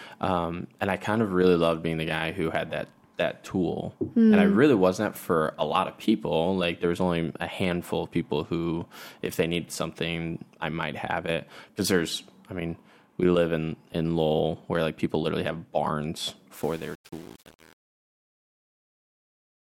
Um, and I kind of really loved being the guy who had that that tool, mm. and I hmm. really wasn't for a lot of people. Like there was only a handful of people who, if they need something, I might have it because there's, I mean. We live in, in Lowell where like people literally have barns for their tools and their hitches and